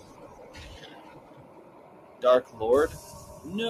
Dark Lord?